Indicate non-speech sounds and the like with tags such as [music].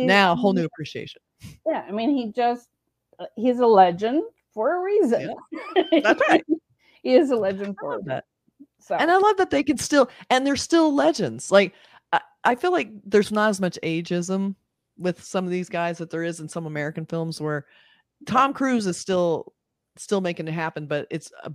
now, whole new appreciation. Yeah, I mean, he just uh, he's a legend for a reason. Yeah. That's right. [laughs] he is a legend for that. So. And I love that they can still, and they're still legends. Like, I, I feel like there's not as much ageism with some of these guys that there is in some American films where Tom Cruise is still still making it happen, but it's a